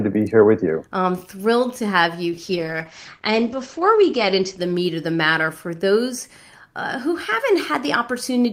to be here with you. I'm thrilled to have you here. And before we get into the meat of the matter, for those uh, who haven't had the opportunity